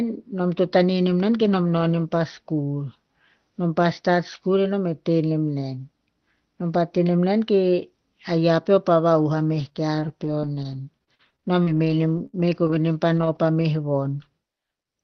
nom to taneh nem nen kenom no pa skul, nom pa stat skul nom e tenem nen. Nom pa teh nem nen e aya peo e va'hu e meh kear peo nen. Nom eh me nem, me koveh nem pa noh pa meh von.